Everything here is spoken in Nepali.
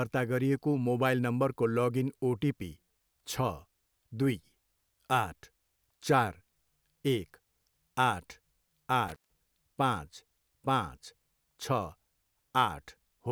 दर्ता गरिएको मोबाइल नम्बरको लगइन ओटिपी छ, दुई, आठ, चार, एक, आठ, आठ, पाँच, पाँच, छ, आठ